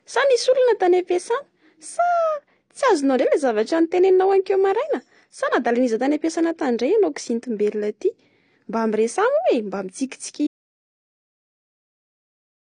Sa misy olana tany ampiasana? Sa tsy azonao indray ilay zavatra noteneninao aninkeo maraina? Sa nadalain'iza tany ampiasana tany indray enao kizitim-belona ity. Mba miresaha mo e! Mba mitsikitsikia